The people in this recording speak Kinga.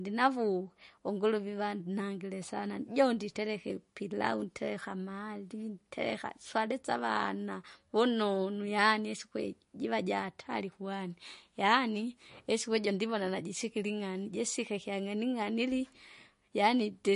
ndinavuu. Unguluvi vani nagire sana jonditereke pilau ntereka amali, ntereka swalisavana, vunonwi yaani isikwi iji jiva jahatari kwane. Yaani, isiku iji ndivona nasikira ing'ani jisike kyang'aning'ani ili, yaani di-